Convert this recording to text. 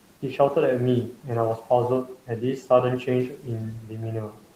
he shouted at me and I was puzzled at this sudden change in demeanour